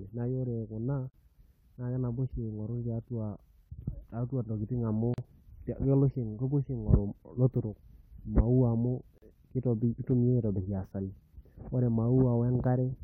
asali naa ore Kuna kenapita ashu aing'oru tiatua ntokitin amu kepuo oshi elotorok aing'oru maua amu kitumia aitobirie asali ore maua wee nkare